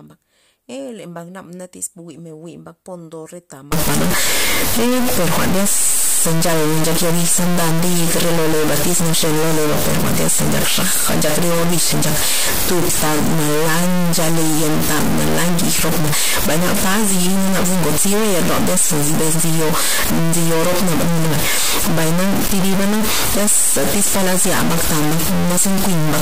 mbak, ee le mbak nabana tyz jwi'men njwi mbak po ndo re ta mbak bana e per jwa'n zya za nchal nchak yabij nda ndeyek lo re leba tyz naxen lo leba per jwa'n tya za nchak xaja, xaja re orbixa nchak, ntub tan na la nchale yen tan na la ngij ropna, mbay naba ta nzy yijna naba ze ngot ziba yer lon tya za nzi bes nziyo, nziyo rop naba nabay, mbay na thidibana ziasa tyz pa lad zya mbak ta mbak naze nkuin mbak